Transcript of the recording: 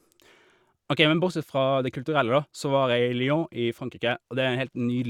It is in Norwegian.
OK, men bortsett fra det kulturelle, da, så var jeg i Lyon i Frankrike, og det er en helt nydelig